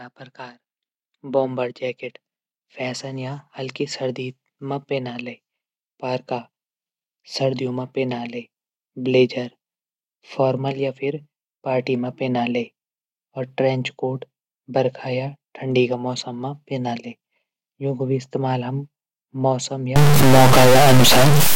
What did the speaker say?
प्रकार bomber jacket. Fashion या हल्की सर्दी मा पैना ले। पाइपा सर्दियों मा पहण ले। ग्लेजर फाॉरमल या पार्टी मा पहण लेक। और ट्रैंज कोट बरखा या ठंडी मौसम। पहण लेक। यूंक भी इस्तेमाल हम मौसम या मौका अनुसार